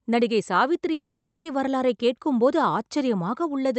நடிகை சாவித்திரியின் வரலாறை கேட்கும் போது ஆச்சரியமாக உள்ளது